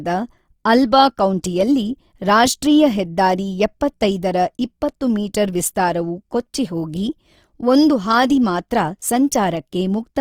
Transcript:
Alva ಕೌಂಟಿಯಲ್ಲಿ ರಾಷ್ಟ್ರೀಯ ಹೆದ್ದಾರಿ ಏಪ್ಪತ್ತೈದರ ಇಪ್ಪತ್ತು ಮೀಟರ್‌ ವಿಸ್ತಾರವು ಕೊಚ್ಚಿಹೋಗಿ, ಒಂದು ಹಾದಿ ಮಾತ್ರ ಸಂಚಾರಕ್ಕೆ